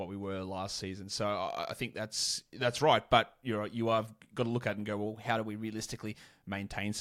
what we were last season so I, I think that's that's right but you're you have got to look at it and go well how do we realistically maintain